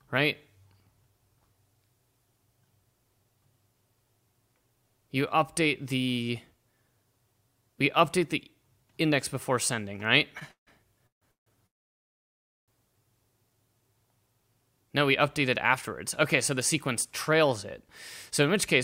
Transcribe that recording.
right? You update the we update the index before sending, right? No, we update it afterwards. Okay, so the sequence trails it. So in which case